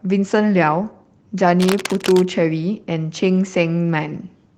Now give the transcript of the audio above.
Vincent Leow Janil Puthucheary and Cheng Tsang Man